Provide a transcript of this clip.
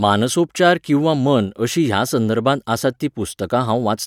मानसोपचार किंवा मन अशीं ह्या संदर्भांत आसात तीं पुस्तकां हांव वाचतां